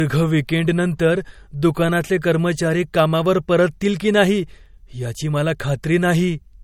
वीकेंडनंतर दुकानाचे कर्मचारी कामावर परततील की नाही याची मला खात्री नाही.